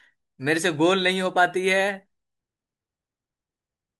मेरे से गोल नहीं हो पाती है